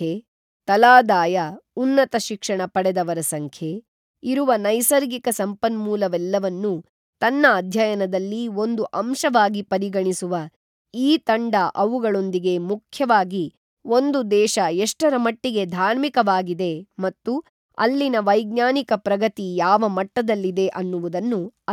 ತಲಾದಾಯ, ಉನ್ನತ ಶಿಕ್ಷಣ ಪಡೆದವರ ಸಂಖ್ಯೆ, ಇರುವ ನೈಸರ್ಗಿಕ ಸಂಪನ್ಮೂಲವೆಲ್ಲವನ್ನು ತನ್ನ ಅಧ್ಯಯನದಲ್ಲಿ ಒಂದು ಅಂಶವಾಗಿ ಪರಿಗಣಿಸುವ ಈ ತಂಡ ಅವುಗಳೊಂದಿಗೆ ಮುಖ್ಯವಾಗಿ ಒಂದು ದೇಶ ಎಷ್ಟರ ಮಟ್ಟಿಗೆ ಧಾರ್ಮಿಕವಾಗಿದೆ ಮತ್ತು ಅಲ್ಲಿನ ವೈಜ್ಞಾನಿಕ ಪ್ರಗತಿ ಯಾವ ಮಟ್ಟದಲ್ಲಿದೆ ಅನ್ನುವುದನ್ನು